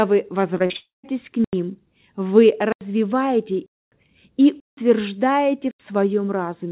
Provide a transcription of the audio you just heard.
вы возвращаетесь к ним, вы развиваете их и утверждаете своем разуме